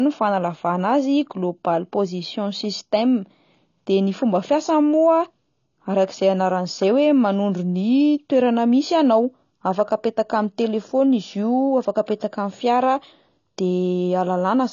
ny fanalavana azy Global Position System, de ny fomba fiasany moa arak'izay anarany izay hoe manondro ny toerana misy anao, afaka apetaka amin'ny telefaonina izy io, afaka apetaka amin'ny fiara, de ahalalana